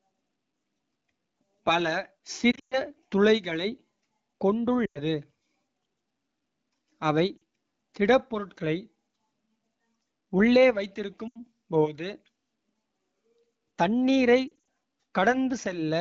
பல சிறிய துளைகளைக். கொண்டுள்ளது அவை திடப்பொருட்களை உள்ளே. வைத்திருக்கும் போது தண்ணீரை கடந்து செல்ல